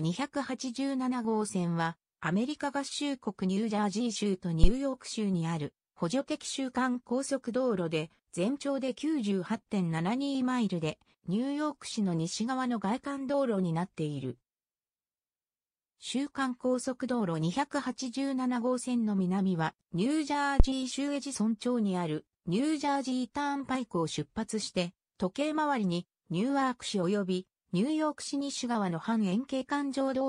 287号線は、アメリカ合衆国ニュージャージー州とニューヨーク州にある補助的週間高速道路で全長で98.72マイルでニューヨーク市の西側の外環道路になっている。週間高速道路287号線の南は、ニュージャージー州エジソン町にある、ニュージャージーターンパイクを出発して、時計回りに、ニューアーク市及び、ニューヨーク市西側の半円形環状道